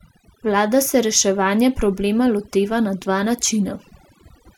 Vlada se reševanje problema loteva na dva načina.